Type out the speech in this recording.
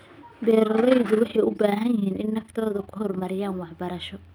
Beeraleydu waxay u baahan yihiin inay naftooda ku hormariyaan waxbarasho.